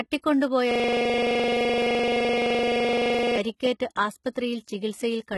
തട്ടിക്കൊണ്ടുപോയ പരിക്കേറ്റ് ആസ്പത്രിയിൽ ചികിത്സയിൽ